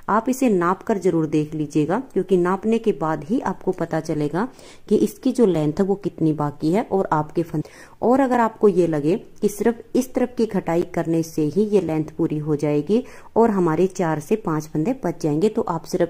आप इसे नाप कर जरूर देख लीजिएगा क्योंकि नापने के बाद ही आपको पता चलेगा कि इसकी जो लेंथ है वो कितनी बाकी है और आपके फंदे और अगर आपको ये लगे कि सिर्फ इस तरफ की घटाई करने से ही ये लेंथ पूरी हो जाएगी और हमारे चार से पाँच फंदे बच जाएंगे तो आप सिर्फ